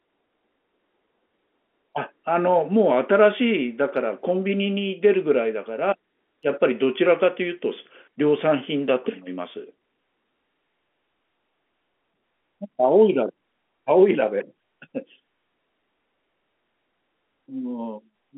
あ、あの、もう新しい、だからコンビニに出るぐらいだから、やっぱりどちらかというと量産品だと思います。青いラベ、青いラベ。うん、